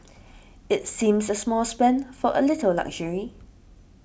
it seems a small spend for a little luxury